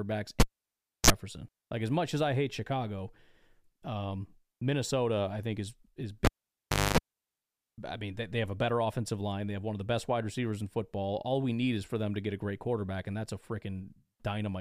quarterbacks Jefferson? Like, as much as I hate Chicago, um, Minnesota, I think, is is built. I mean, they, they have a better offensive line. They have one of the best wide receivers in football. All we need is for them to get a great quarterback, and that's a freaking dynamite